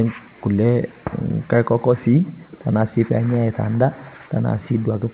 nkulee nkaai kookosi. Tana sii pee enya aitaa ndaa tana sii duake